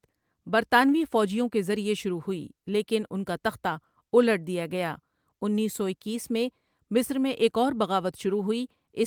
برطانوی فوجیوں کے ذریعہ شروع ہوئی لیکن ان کا تختہ الٹ دیا گیا انیس سو اکیس میں مصر میں ایک اور بغاوت شروع ہوئی